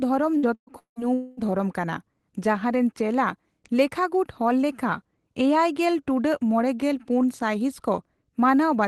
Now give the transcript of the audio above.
ᱫᱷᱚᱨᱚᱢ ᱡᱚᱛᱚᱠᱷᱚᱱ ᱧᱩᱢᱟᱱ ᱫᱷᱚᱨᱚᱢ ᱠᱟᱱᱟ, ᱡᱟᱦᱟᱸᱨᱮᱱ ᱪᱮᱞᱟ ᱞᱮᱠᱷᱟᱜᱩᱴ ᱦᱚᱲᱞᱮᱠᱷᱟ ᱮᱭᱟᱭ ᱜᱮᱞ ᱴᱩᱰᱟᱹᱜ ᱢᱚᱲᱮᱜᱮᱞ ᱯᱩᱱ ᱥᱟᱭᱦᱤᱸᱥ ᱠᱚ ᱢᱟᱱᱟᱣ